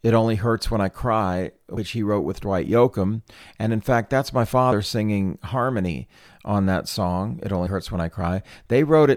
It Only Hurts When I Cry, which he wrote with Dwight Yoakam. And in fact, that's my father singing harmony on that song, It Only Hurts When I Cry. They wrote it